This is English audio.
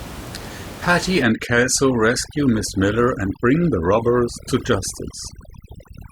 Patti and Kelso rescue Miss Miller and bring the robbers to justice.